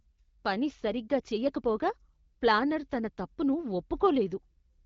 పని సరిగ్గా చేయకపోగా, ప్లానర్ తన తప్పును ఒప్పుకోలేదు.